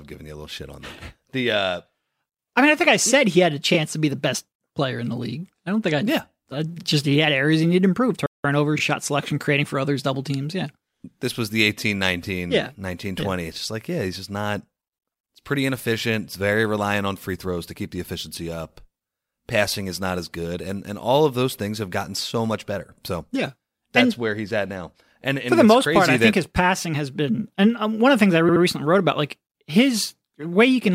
giving you a little shit on that. The uh, I mean, I think I said he had a chance to be the best player in the league. I don't think I yeah. I just he had areas he needed to improve: turnover, shot selection, creating for others, double teams. Yeah. This was the 18 19, yeah. 19 20. Yeah. It's just like, yeah, he's just not, it's pretty inefficient. It's very reliant on free throws to keep the efficiency up. Passing is not as good. And and all of those things have gotten so much better. So, yeah, that's and where he's at now. And, and for the most part, I think his passing has been, and um, one of the things I recently wrote about, like his way you can